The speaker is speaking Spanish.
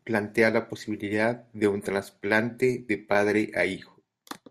plantea la posibilidad de un trasplante de padre a hijo.